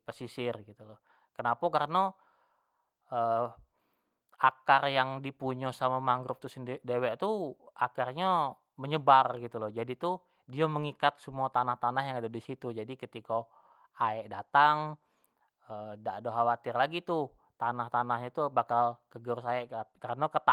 pesisir gitu lo, kenapo kareno akar yang di punyo samo mangrove itu dewek tu akarnyo nyebar git lo, jadi tu di mengikat semuo tanah-tanah yang ado disitu, jadi ketiko aek datang dak do khawatir lagi lagi tu, tanah-tanah itu bakal tergerus aek kareno